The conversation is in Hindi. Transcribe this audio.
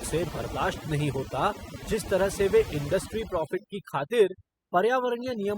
मुझे बर्दाश्त नहीं होता जिस तरह से वे इंडस्ट्री प्रॉफ़िट की खातिर पर्यावरणीय नियमों